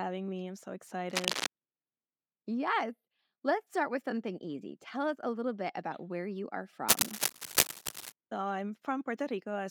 having me. I'm so excited. Yes. Let's start with something easy. Tell us a little bit about where you are from. So, I'm from Puerto Rico, as